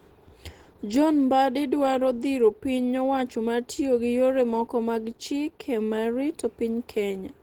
John Mbadi dwaro dhiro piny owacho mar tiyo gi yore moko mag chike mar rito piny Kenya